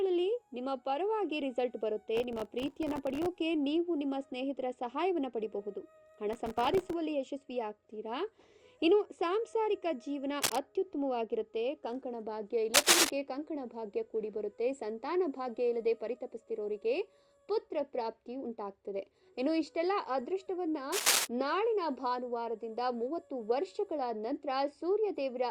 ನಿಮ್ಮ ಪರವಾಗಿ ರಿಸಲ್ಟ್ ಬರುತ್ತೆ ನಿಮ್ಮ ಪ್ರೀತಿಯನ್ನು ಪಡೆಯೋಕೆ ನೀವು ನಿಮ್ಮ ಸ್ನೇಹಿತರ ಸಹಾಯವನ್ನು ಪಡಿಬಹುದು ಹಣ ಸಂಪಾದಿಸುವಲ್ಲಿ ಯಶಸ್ವಿಯಾಗ್ತೀರಾ ಇನ್ನು ಸಾಂಸಾರಿಕ ಜೀವನ ಅತ್ಯುತ್ತಮವಾಗಿರುತ್ತೆ ಕಂಕಣ ಭಾಗ್ಯ ಇಲ್ಲದವರಿಗೆ ಕಂಕಣ ಭಾಗ್ಯ ಕೂಡಿ ಬರುತ್ತೆ ಸಂತಾನ ಭಾಗ್ಯ ಇಲ್ಲದೆ ಪರಿತಪಿಸ್ತಿರೋರಿಗೆ ಪುತ್ರ ಪ್ರಾಪ್ತಿ ಉಂಟಾಗ್ತದೆ ಇನ್ನು ಇಷ್ಟೆಲ್ಲ ಅದೃಷ್ಟವನ್ನು ನಾಳಿನ ಭಾನುವಾರದಿಂದ ಮೂವತ್ತು ವರ್ಷಗಳ ನಂತರ ಸೂರ್ಯ ದೇವರ